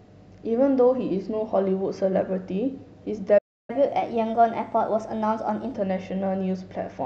even though he is no Hollywood celebrity his debut at Yangon airport was announced on international news platforms